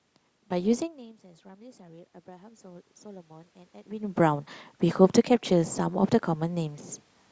by using names such as Ramli Sarip Abraham so Solomon and Edwin Brown we hope to capture some of the common names